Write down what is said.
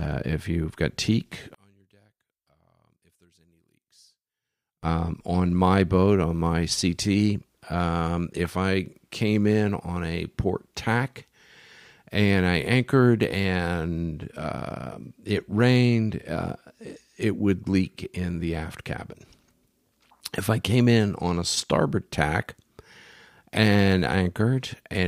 if you've got teak on your deck, um, if there's any leaks. Um, on my boat, on my CT, um, if I came in on a port tack and I anchored and uh, it rained, uh, it would leak in the aft cabin. If I came in on a starboard tack and anchored and